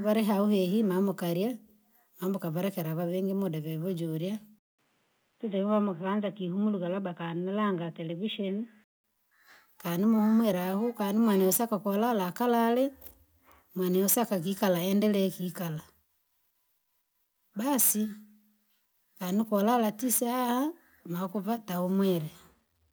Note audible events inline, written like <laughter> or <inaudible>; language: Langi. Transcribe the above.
vari hawa hehi mamukarya, mambo ukavarekera vavingi muda vivi ujorye. <unintelligible> mama ukaanza kihumuruka labda kanilanga televisheni, kani muhumwire ahu kani mwene usaka koo lala akalale, mwene osaka kikala endelee kikala, basi kani kolala tise <hesitation> makuva tahumwire.